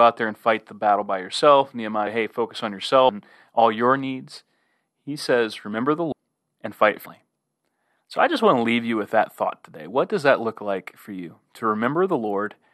out there and fight the battle by yourself. Nehemiah say, hey, focus on yourself and all your needs. He says, remember the and fight for family. So I just want to leave you with that thought today. What does that look like for you to remember the Lord